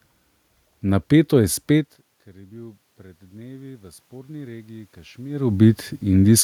Napeto je spet, ker je bil pred dnevi v sporni regiji Kašmir ubit indijski